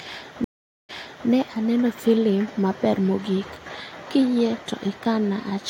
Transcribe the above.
Ne aneno filim maber mogik, kiyie to ikan na